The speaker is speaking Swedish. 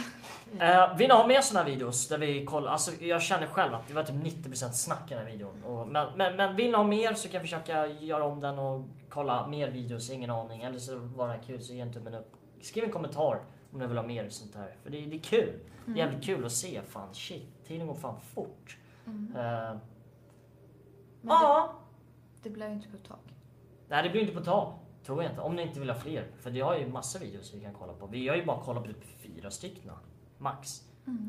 uh, vill ni ha mer sådana videos där vi kollar? Alltså jag känner själv att det var typ 90% snack i den här videon. Och, men, men, men vill ni ha mer så kan jag försöka göra om den och kolla mer videos, ingen aning. Eller så var det här kul så ge en tummen upp. Skriv en kommentar om ni vill ha mer sånt här. För det, det är kul. Mm. Det är mm. jävligt kul att se. Fan shit, tiden går fan fort. Mm. Uh, Det, det blir ju inte på ett tag. Nej, det blir inte på tal. Tror jag inte. Om ni inte vill ha fler. För det har ju massa videos vi kan kolla på. Vi har ju bara kollat på typ fyra stycken. Max. Mm.